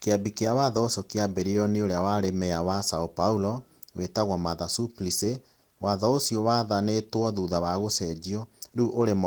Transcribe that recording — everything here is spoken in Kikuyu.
Kĩambi kĩa watho ũcio kĩambĩrĩirio nĩ ũrĩa warĩ meya wa São Paulo, wĩtagwo Marta Suplicy. Watho ũcio wathanĩtwo, thutha wa gũcenjio, rĩu ũrĩ